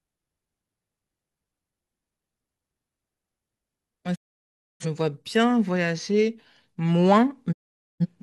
Ouais, me vois bien voyager moins, mais